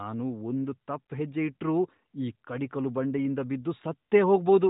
ನಾನು ಒಂದ್ ತಪ್ಪ್ ಹೆಜ್ಜೆ ಇಟ್ರೂ ಈ ಕಡಿಕಲು ಬಂಡೆಯಿಂದ ಬಿದ್ದು ಸತ್ತೇ ಹೋಗ್ಬೋದು.